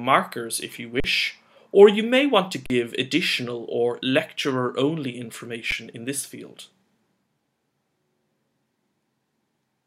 markers if you wish, or you may want to give additional or lecturer-only information in this field.